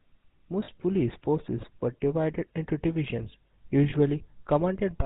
Most police forces were divided into divisions, usually commanded by